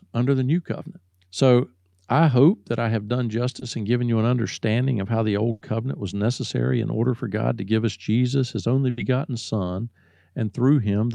under the new covenant. So I hope that I have done justice and given you an understanding of how the old covenant was necessary in order for God to give us Jesus, his only begotten Son, and through him